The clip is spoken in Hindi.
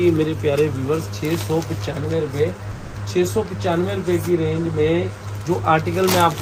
मेरे प्यारे व्यूवर्स छः सौ पचानवे रुपये छः सौ पचानवे रुपये की रेंज में जो आर्टिकल मैं आपको